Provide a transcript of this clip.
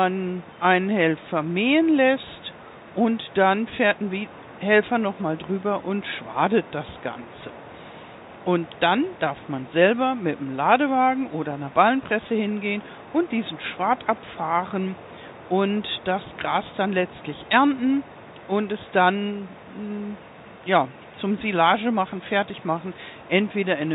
man einen Helfer mähen lässt und dann fährt ein Helfer nochmal drüber und schwadet das Ganze. Und dann darf man selber mit einem Ladewagen oder einer Ballenpresse hingehen und diesen Schwad abfahren und das Gras dann letztlich ernten und es dann hm, ja, zum Silage machen, fertig machen, entweder in